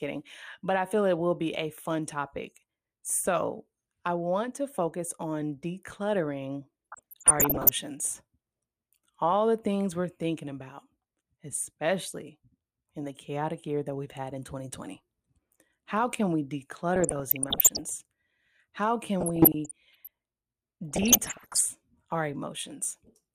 kidding, but I feel it will be a fun topic. So, I want to focus on decluttering our emotions, all the things we're thinking about, especially in the chaotic year that we've had in 2020. How can we declutter those emotions? How can we detox our emotions?